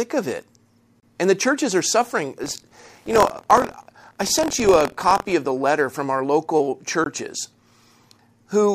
of it and the churches are suffering you know our i sent you a copy of the letter from our local churches who